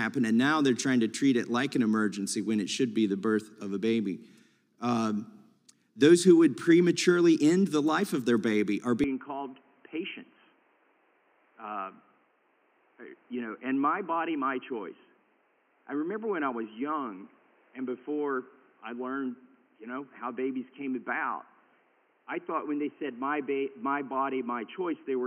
happened, and now they're trying to treat it like an emergency when it should be the birth of a baby. Um, those who would prematurely end the life of their baby are being called patients. Uh, you know, and my body, my choice. I remember when I was young and before I learned, you know, how babies came about, I thought when they said my, ba- my body, my choice, they were